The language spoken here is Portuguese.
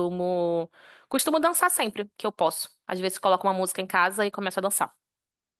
costumo, costumo dançar sempre que eu posso. Às vezes coloco uma música em casa e começo a dançar.